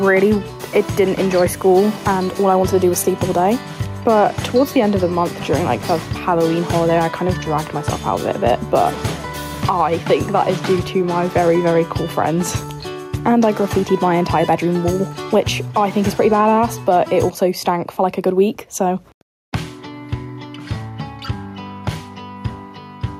really it didn't enjoy school and all I wanted to do was sleep all day. But towards the end of the month, during like the Halloween holiday, I kind of dragged myself out of it a bit, but I think that is due to my very, very cool friends. And I graffitied my entire bedroom wall, which I think is pretty badass, but it also stank for like a good week, so